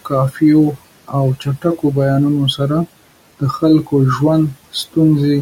قافیو، او چټکو بیانو سره د خلکو ژوند، ستونزې،